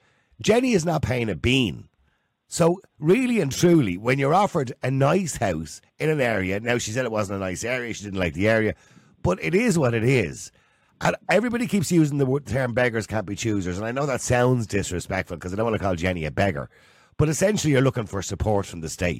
Jenny is not paying a bean. So, really and truly, when you're offered a nice house in an area, now she said it wasn't a nice area, she didn't like the area, but it is what it is. And everybody keeps using the term beggars can't be choosers. And I know that sounds disrespectful because I don't want to call Jenny a beggar. But essentially, you're looking for support from the state.